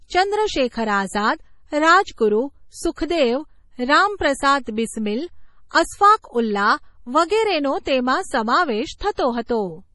ચંદ્રશેખર આઝાદ, રાજગુરૂ, સુખદેવ, રામપ્રસાદ બીસ્મીલ, અસ્ફાકઉલ્લા વગેરેનો તેમાં સમાવેશ થતો હતો.